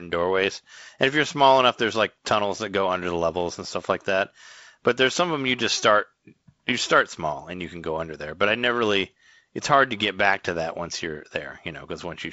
doorways. And if you're small enough, there's like tunnels that go under the levels and stuff like that. But there's some of them you just start you start small and you can go under there. But I never really it's hard to get back to that once you're there, you know, because once you